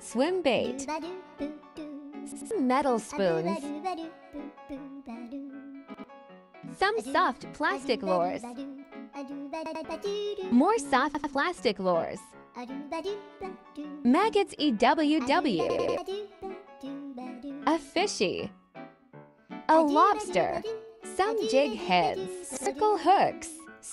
swim bait. Some metal spoons. Some soft plastic lures. More soft plastic lures. Maggots EWW. A fishy. A lobster some jig heads, circle hooks.